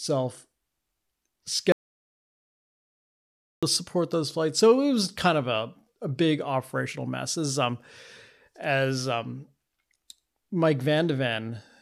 itself scheduling to support those flights. So it was kind of a a big operational mess. As um, as um, Mike Van de Ven